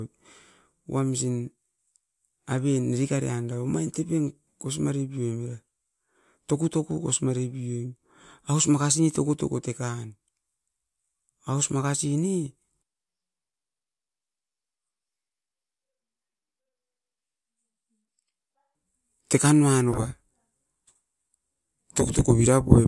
poit. Tokutokui kosinga repoit. Aus makasi ne tokutoku kosingare poit na. Teka nua noa toku toku bira poit